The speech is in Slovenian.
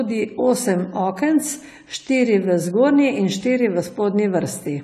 tudi osem okenc, štiri v zgornji in štiri v spodnji vrsti.